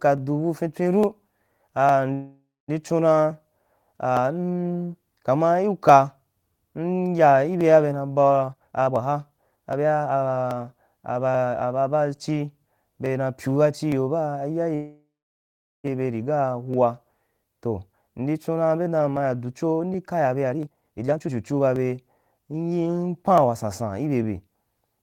ka du bu finstwen ru a a nndi chon dam ka ma i uka m ya ibea be na bau a buaha, abea a a a abachi be na pyu bachiyo baa iyaye be rigahua toh mdi chondara bedan mma hyen du cho m kaya beari jiyia m chu chu chu ba be m pan wasan san ibe be